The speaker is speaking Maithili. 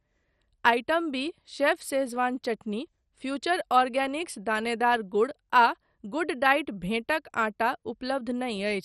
आइटम बी शेफ़ शेजवान चटनी, फ्यूचर ऑर्गेनिक्स दानेदार गुड़ आ गुडडाइट भेँटक आटा उपलब्ध नहि अछि,